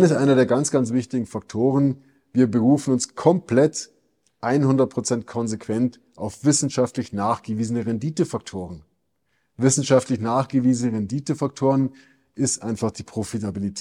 ist einer der ganz, ganz wichtigen Faktoren, wir berufen uns komplett 100% konsequent auf wissenschaftlich nachgewiesene Renditefaktoren. Wissenschaftlich nachgewiesene Renditefaktoren ist einfach die Profitabilität.